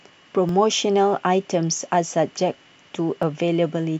promotional items are subject to availability